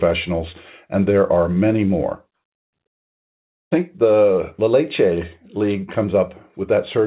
professionals, and there are many more. think the La Leche League comes up with that search